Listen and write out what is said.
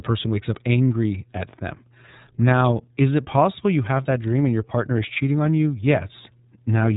person wakes up angry at them. Now, is it possible you have that dream and your partner is cheating on you? Yes. Now, you